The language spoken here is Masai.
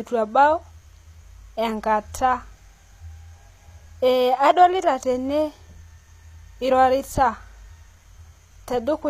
eitu ebau enkata eha adolita tene irorita teneduya